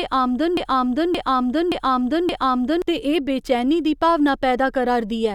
आमदन ते एह् बेचैनी दी भावना पैदा करा' रदी